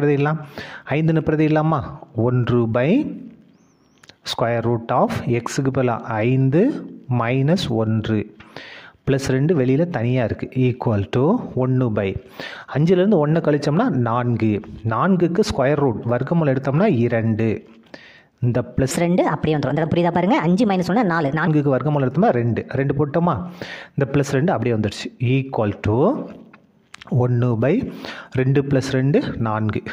பிரதிடலாம் ஐந்துன்னு பிரதிடலாமா ஒன்று by square root of எக்ஸுக்கு பதில் ஐந்து மைனஸ் ஒன்று ப்ளஸ் ரெண்டு வெளியில் தனியாக இருக்குது ஈக்குவல் டு ஒன்று பை அஞ்சுலேருந்து ஒன்று கழித்தோம்னா நான்கு நான்குக்கு ஸ்கொயர் ரூட் வர்க்கமூலம் எடுத்தோம்னா இரண்டு இந்த ப்ளஸ் ரெண்டு அப்படியே வந்துடும் இந்த இடம் புரியுதா பாருங்கள் அஞ்சு மைனஸ் ஒன்று நாலு நான்குக்கு வர்க்கமூலம் எடுத்தோம்னா ரெண்டு ரெண்டு போட்டோமா இந்த ப்ளஸ் ரெண்டு அப்படியே வந்துடுச்சு ஈக்குவல் டு ஒன்று பை ரெண்டு ப்ளஸ் ரெண்டு நான்கு